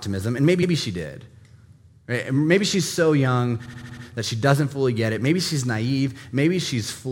optimism, and maybe she did. Maybe she's so young that she doesn't fully get it. Maybe she's naive. Maybe she's